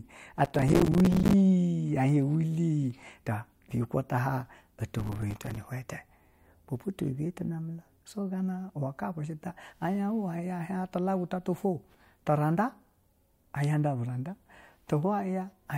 atwa hien ɛweliu ɛhien weli ta biyikwo ata hwayi ofo bu biyita nu hwan ta, iwe-mbe po tuwebiye ti name la so gana okafu shi ta ta la, a hien huwaye